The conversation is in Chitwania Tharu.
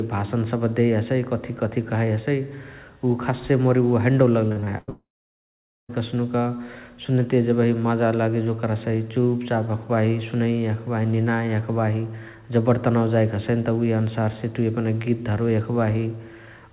भासन सबह देइ हसइ । कथिकथि कहाँइ हसइ । उ खासइ मोर उअ हैन डौल लगलही नाही । कसनुक सुनते जेबही माजा लागे जोकर हसइ चुप चाप हखबाही सुनइ हखबाही निनाइ हखबाही । जबण तनाउ जाएके हसइनत । उहे अनुसारसे तुइ एपनही धरोइ हखबाही ।